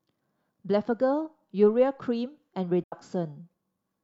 Blephagel Urea Cream and Redoxon